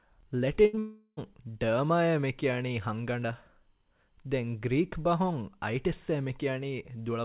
ලැටින් ඩර්මයම කියනේ හංගඩ දැන් ග්‍රීක් බහොන් අයිටෙස්සෑම කියනේ